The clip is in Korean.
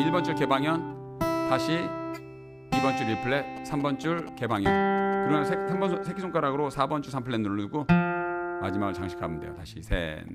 1번 줄 개방현 다시 2번 줄 1플랫, 3번 줄 개방현. 그러면 세, 번 새끼손가락으로 4번 주 3플랫 누르고 마지막을 장식하면 돼요. 다시 셋,